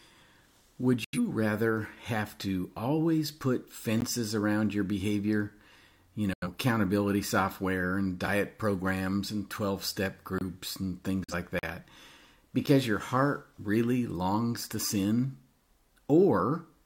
Would you rather have to always put fences around your behavior? You know, accountability software and diet programs and 12 step groups and things like that, because your heart really longs to sin? Or